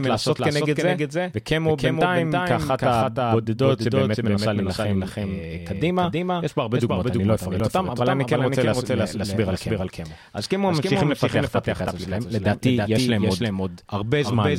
מנסות לעשות כנגד זה, וקמו בינתיים כאחת הבודדות שבאמת מנסה להילחם אה, קדימה יש פה הרבה דוגמאות אני לא אפרט אותם אבל אני כן רוצה להס, להסביר על קמו. אז קמו ממשיכים לפתח את האפליקציה שלהם לדעתי יש להם עוד הרבה זמן